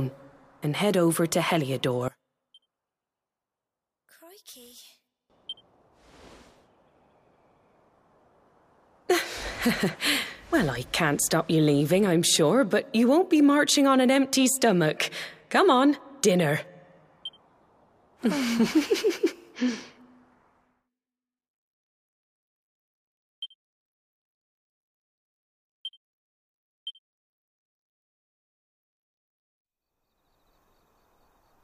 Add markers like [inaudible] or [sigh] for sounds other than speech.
and head over to Heliodor. Crikey. [laughs] well, I can't stop you leaving, I'm sure, but you won't be marching on an empty stomach. Come on, dinner. [laughs]